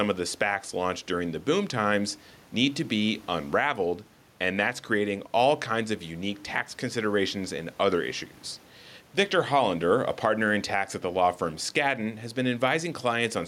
of the SPACs launched during the boom times need to be unraveled and that's creating all kinds of unique tax considerations and other issues. Victor Hollender, a partner in tax at the law firm Skadden, has been advising clients on